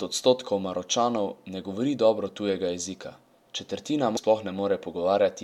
odstotkov Maročanov ne govori dobro tujega jezika, četrtina sploh ne more pogovarjati